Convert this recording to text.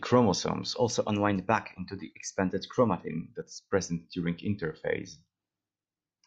chromosomes also unwind back into the expanded chromatin that is present during interphase.